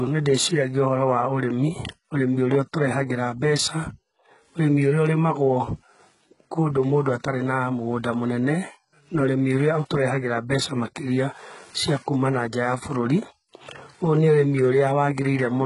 nĩ ndĩciragia ũhoro wa ũrĩmi, ũrĩmi ũrĩa ũtũrehagĩra mbeca, ũrĩmi ũrĩa ũrĩmagwo kũndũ mũndũ atarĩ na mũgũnda mũnene, na ũrĩmi ũrĩa ũtũrehagĩra mbeca makĩria cia kuma na nja ya bũrũri, ũyũ nĩ ũrĩmi ũrĩa wagĩrĩire